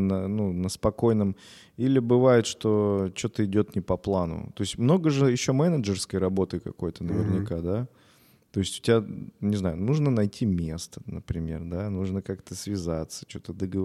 на, ну, на спокойном. Или бывает, что что-то идет не по плану. То есть много же еще менеджерской работы какой-то наверняка, mm-hmm. да? То есть у тебя, не знаю, нужно найти место, например, да, нужно как-то связаться, что-то